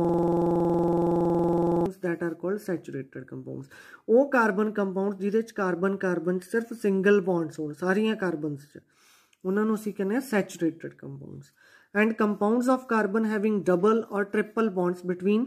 that are called saturated compounds ਉਹ carbon compounds ਜਿਹਦੇ ਚ ਕਾਰਬਨ ਕਾਰਬਨ ਸਿਰਫ ਸਿੰਗਲ ਬੌਂਡਸ ਹੋਣ ਸਾਰੀਆਂ ਕਾਰਬਨਸ ਚ ਉਹਨਾਂ ਨੂੰ ਅਸੀਂ ਕਹਿੰਦੇ ਆ saturated compounds and compounds of carbon having double और ट्रिपल बॉन्ड्स ਬਿਟਵੀਨ